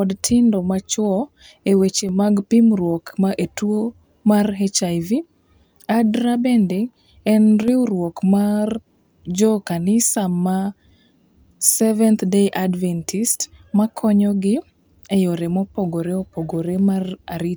pod tindo machwo e weche mag pimruok e tuo mar HIV. Adra bende en riwruok mar jokanisa ma seventh day adventist makonyogi e yore mopogore opogore mar arita